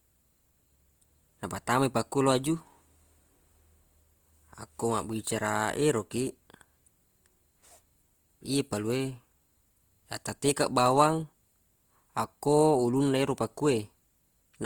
napatamai paku lo aju akko mabbicara ero kiq ye palue yattattekeng bawang akko ulunne ero paku e